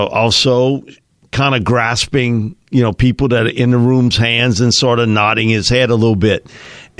also kind of grasping you know people that are in the room's hands and sort of nodding his head a little bit.